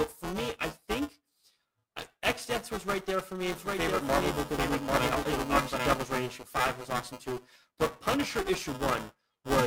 but for me, I think – X Deaths was right there for me for favorite Marvel book of the week, but I, you know, obviously Devil's Reign issue five was awesome too. But Punisher issue one